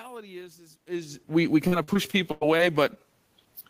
reality is is is we, we kind of push people away, but